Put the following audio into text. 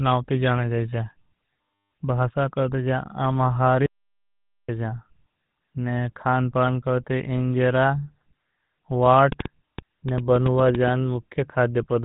नावते जान। जाएजा करते जान आमहारिक चे जाएजा पान करते एंजेरा वाट। बनुवा जान मुख्य खाद्य